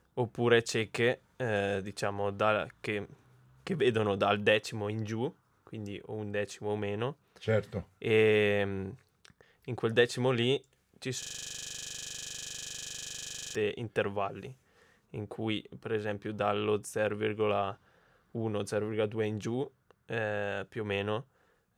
oppure cieche, eh, diciamo, da, che, che, vedono dal decimo in giù, quindi o un decimo o meno. Certo. E in quel decimo lì ci intervalli in cui per esempio dallo 0,1 1, 0,2 in giù, eh, più o meno.